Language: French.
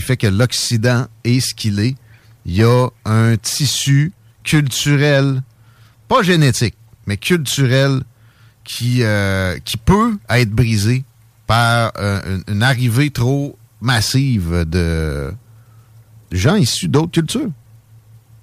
fait que l'Occident est ce qu'il est. Il y a un tissu culturel, pas génétique, mais culturel, qui, euh, qui peut être brisé par euh, une, arrivée trop massive de, gens issus d'autres cultures.